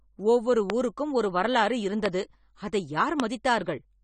ஒவ்வொரு ஊருக்கும் ஒரு வரலாறு இருந்தது. அதை யார் மதித்தார்கள்.